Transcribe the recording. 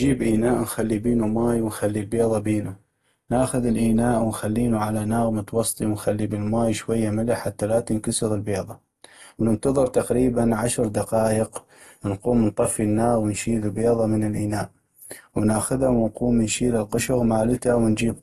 اناء نخلي بينو ماي ونخلي البيضة بينو ، ناخذ الإناء ونخلينو على ناغ متوسطي ونخلي بالماي شوية ملح حتى لاتنكسغ البيضة ، وننتظر تقريباً عشر دقائق ، نقوم نطفي الناغ ونشيل البيضة من الإناء ، وناخذا ونقوم نشيل القشغ مالتا ، ونجيب